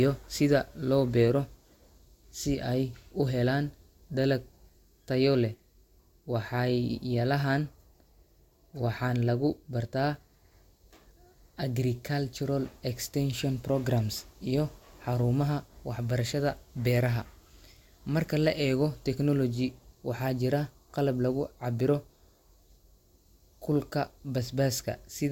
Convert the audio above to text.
iyo sida loo beero si ay u helaan dalag tayo leh. Waxaay yyalahan waxan lagu barta agricultural extension programs iyo xarumaha waxbarashada beeraha. Marka la eego technology, waxaa jira qalab lagu cabbiro kulka basbaaska, sida